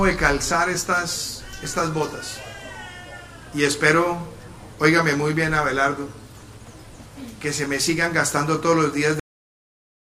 de calzar estas, estas botas y espero, óigame muy bien Abelardo, que se me sigan gastando todos los días